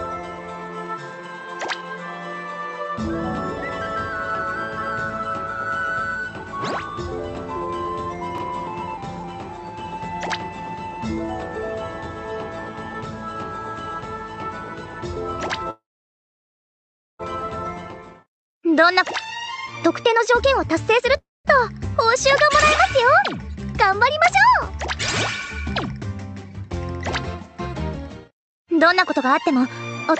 どんな特定の条件を達成すると報酬がもらえますよ頑張りましょうどんなことがあってもおと